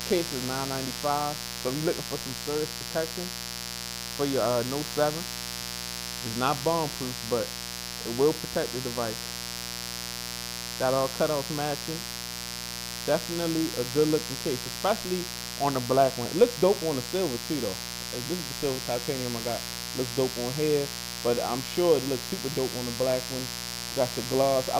case is 995. So if you're looking for some serious protection for your uh, Note 7, it's not bomb-proof, but it will protect the device. Got all cutouts matching. Definitely a good-looking case, especially on the black one. It looks dope on the silver too, though. Like, this is the silver titanium I got. Looks dope on here, but I'm sure it looks super dope on the black one. You got your gloss. I